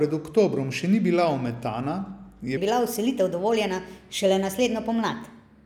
pred oktobrom še ni bila ometana, je bila vselitev dovoljena šele naslednjo pomlad.